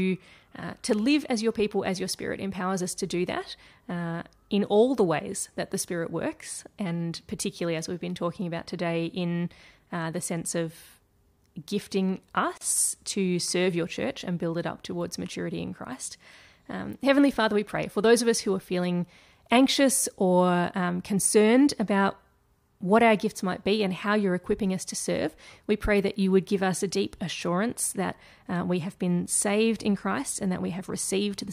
uh, to live as your people, as your spirit empowers us to do that uh, in all the ways that the spirit works, and particularly as we've been talking about today, in uh, the sense of gifting us to serve your church and build it up towards maturity in Christ. Um, Heavenly Father, we pray for those of us who are feeling anxious or um, concerned about what our gifts might be and how you're equipping us to serve. We pray that you would give us a deep assurance that uh, we have been saved in Christ and that we have received the